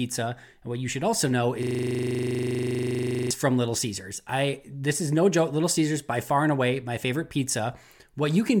pizza. And what you should also know is from Little Caesars. I this is no joke. Little Caesars by far and away my favorite pizza. What you can